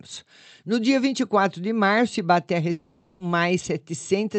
anos. No dia 24 de março, Ibaté mais 740